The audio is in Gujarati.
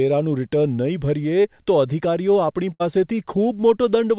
આવકવેરાનું રીટર્ન નહીં ભરીએ, તો અધિકારીઓ આપણી પાસેથી ખૂબ મોટો દંડ